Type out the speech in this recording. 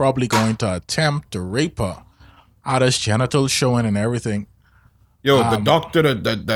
probably going to attempt to rape her. Had his genitals showing and everything. Yo, um, the doctor that, that